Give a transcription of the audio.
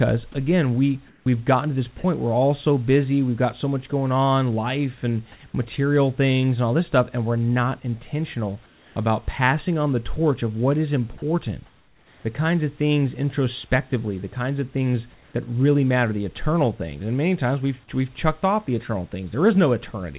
because again we we've gotten to this point we're all so busy we've got so much going on life and material things and all this stuff and we're not intentional about passing on the torch of what is important the kinds of things introspectively the kinds of things that really matter the eternal things and many times we've we've chucked off the eternal things there is no eternity